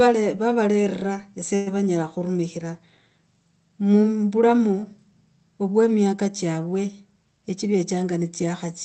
vavlera sya vanyela khumikhira, muvulamu vwa miaka chavwe echivechanga chakhachia